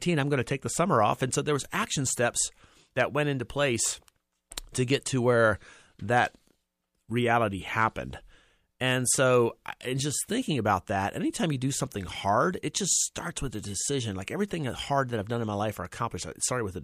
I'm going to take the summer off. And so there was action steps that went into place to get to where that reality happened. And so, and just thinking about that, anytime you do something hard, it just starts with a decision. Like everything hard that I've done in my life or accomplished, it started with a